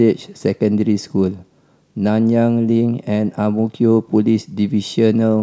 Secondary School Nanyang Link and Ang Mo Kio Police Divisional